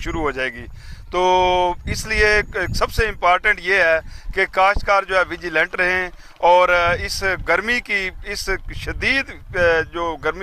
शुरू हो जाएगी तो इसलिए सबसे इम्पॉर्टेंट ये है कि काश्तकार जो है विजिलेंट रहें और इस गर्मी की इस शदीद जो गर्मी